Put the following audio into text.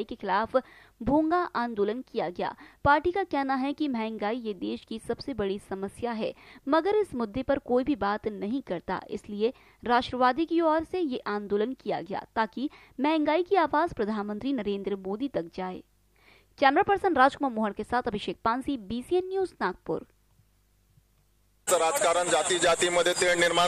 के खिलाफ भोंगा आंदोलन किया गया पार्टी का कहना है कि महंगाई ये देश की सबसे बड़ी समस्या है मगर इस मुद्दे पर कोई भी बात नहीं करता इसलिए राष्ट्रवादी की ओर से ये आंदोलन किया गया ताकि महंगाई की आवाज प्रधानमंत्री नरेंद्र मोदी तक जाए कैमरा पर्सन राजकुमार मोहन के साथ अभिषेक पांसी बीसीएन न्यूज नागपुर राजकारण जाती जातीमध्ये ते निर्माण